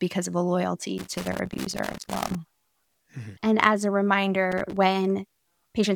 because of a loyalty to their abuser as well. Mm-hmm. And as a reminder, when patients